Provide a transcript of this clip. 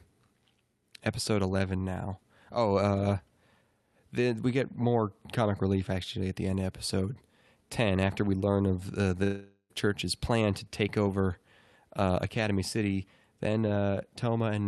episode 11 now. Oh, uh, then we get more comic relief actually at the end of episode 10 after we learn of the Church's plan to take over uh, Academy City. Then uh, Toma and